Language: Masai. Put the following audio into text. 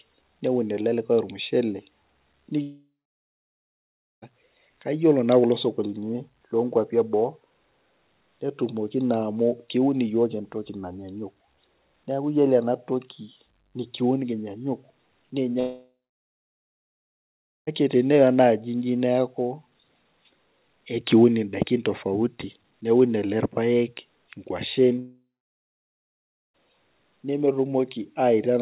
neun ele likae ormushele nikitum ,kake yiolo naa ele sokonini lookwapi ebook netumoki naa amu kiun yiok entoki nayaanyuk ,neeku yiolo ena toki nikiun kinyaanyuk nainyang ,kake tenaa njii naaji neeku ekiun ndaiki tofauti ,neun ele irpaek ,nkwashen nemetumoki awaita ena